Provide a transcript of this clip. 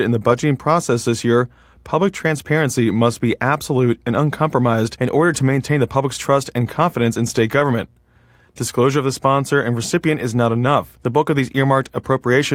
in the budgeting process this year, public transparency must be absolute and uncompromised in order to maintain the public's trust and confidence in state government. Disclosure of the sponsor and recipient is not enough. The bulk of these earmarked appropriations